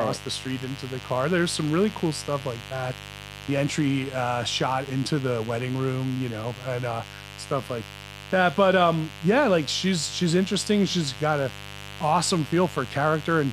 right. the street into the car. There's some really cool stuff like that. The entry uh, shot into the wedding room, you know, and uh, stuff like that. But um, yeah, like she's she's interesting. She's got a awesome feel for character and